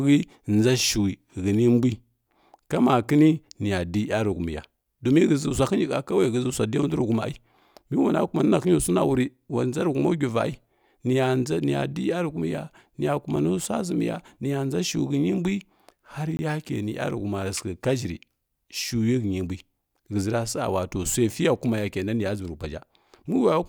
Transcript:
kəghə ndʒa shəwi hənə mbwi, kama kənəghə nə ya huməghə yarəghəuni ya domi həsə swa hany ha həʒə swa dəghəu ndwi və fumi ai mə wana kumanə nahəny swə na wurə wandʒa rə huməu guivi, ai nə ya g ngʒa nə ya dəghə yarəghəuni nə ya kusha ni swa ʒəmə ya nə ya ndʒa shəwə hənə mbwi har yakə ya nə yarəghə uma rə səghə ka ʒhi ri shəwi gi hənə mbwi həʒəra sa wato swai fiya kuma ya mə wa ya